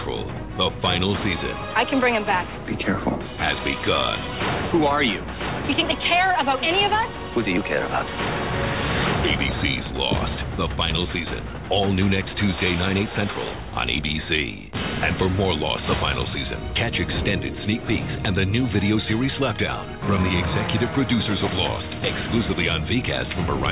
central. The final season. I can bring him back. Be careful. Has begun. Who are you? You think they care about any of us? Who do you care about? ABC's Lost, the final season. All new next Tuesday, 9, 8 central on ABC. And for more Lost, the final season, catch extended sneak peeks and the new video series Slapdown from the executive producers of Lost, exclusively on VCast from Verizon